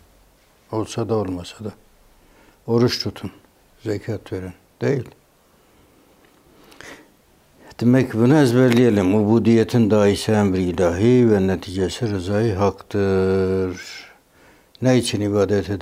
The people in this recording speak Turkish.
Olsa da olmasa da. Oruç tutun, zekat verin. Değil. Demek bunu ezberleyelim. Ubudiyetin daisi emri ilahi ve neticesi rızayı haktır. Ne için ibadet